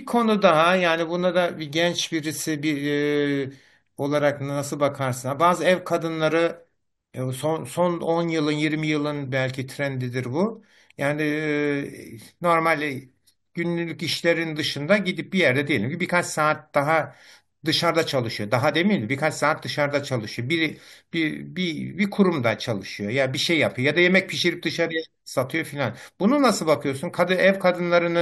konu daha yani buna da bir genç birisi bir e, olarak nasıl bakarsın? Bazı ev kadınları e, son son 10 yılın 20 yılın belki trendidir bu. Yani e, normal e, günlük işlerin dışında gidip bir yerde diyelim ki birkaç saat daha dışarıda çalışıyor. Daha demin birkaç saat dışarıda çalışıyor. Bir bir bir bir kurumda çalışıyor ya bir şey yapıyor ya da yemek pişirip dışarıya satıyor filan. Bunu nasıl bakıyorsun? Kadı ev kadınlarının